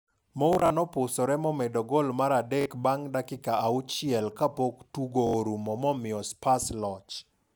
Moura nopusore momedo gol mar adek bang' dakika auchielkapok tugo orumo momiyo Spurs loch.